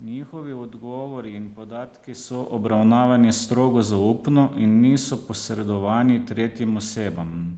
Njihovi odgovori in podatki so obravnavani strogo zaupno in niso posredovani tretjim osebam.